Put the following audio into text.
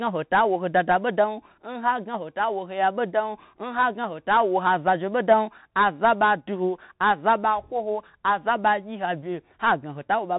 ho tawo ho dada ɓo dam. n hagna ho tawo oho ya ɓodam. n hagna ho tawo ho azaje ɓodam. aza n ɓa duho aza n ɓa kwoho aza n ɓa gyi n ha bye hagna ho tawo ɓa